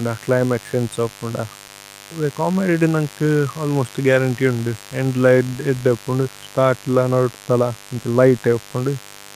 climax ഏന്ഛ അപ്പുന്ദ ഉവേ ചോമേദ്യ് നന്കു അല്മോസ്ത് ഗുഅരന്തീ ഉന്ദു ഏന്ദ്ല ഇദ്ദ അപ്പുന്ദു, സ്തര്ത്ല നലുതു ഥല അന്ഥേ ലിഘ്ത് അപ്പുന്ദു